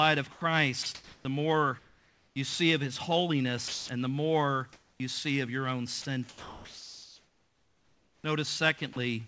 light of Christ, the more you see of his holiness and the more you see of your own sinfulness. Notice, secondly,